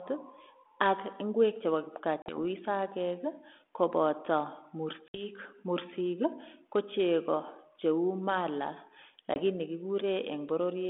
ak ingwek chebo kipkaa isagek koboto, koboto mursik. Mursik ko chego cheu mala lakini kigure eng bororienyo